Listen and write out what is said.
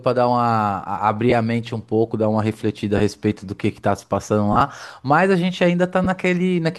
pra dar uma a- abrir a mente um pouco, dar uma refletida a respeito do que que tá se passando lá, mas a gente ainda tá naquele naquele